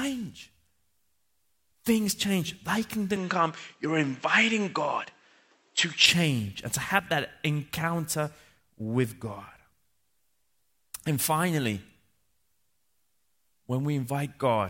change. Things change. Thy kingdom come. You're inviting God to change and to have that encounter with God. And finally, when we invite God,